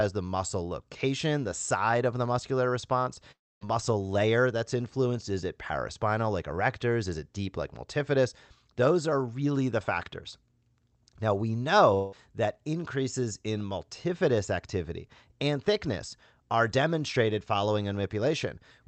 as the muscle location, the side of the muscular response, muscle layer that's influenced. Is it paraspinal like erectors? Is it deep like multifidus? Those are really the factors. Now, we know that increases in multifidus activity and thickness are demonstrated following a manipulation,